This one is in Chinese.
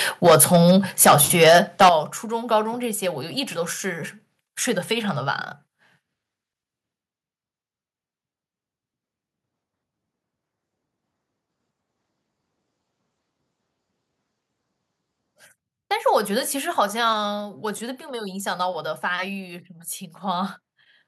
我从小学到初中、高中这些，我就一直都是睡得非常的晚，但是我觉得其实好像，我觉得并没有影响到我的发育什么情况，